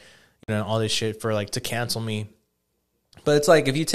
you know, and all this shit for like to cancel me." But it's like if you take